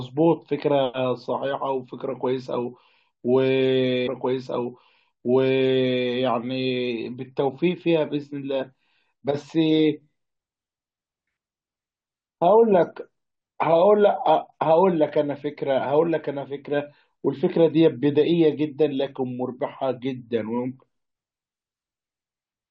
مظبوط فكره صحيحه وفكره كويسه و... ويعني بالتوفيق فيها باذن الله بس هقول لك هقول لك هقول لك انا فكره هقول لك انا فكره والفكره دي بدائيه جدا لكن مربحه جدا وممكن